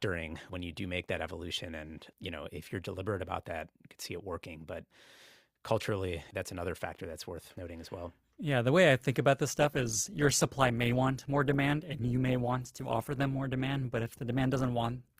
when you do make that evolution. And you know, if you're deliberate about that, you could see it working. But culturally, that's another factor that's worth noting as well. Yeah, the way I think about this stuff is your supply may want more demand and you may want to offer them more demand, but if the demand doesn't want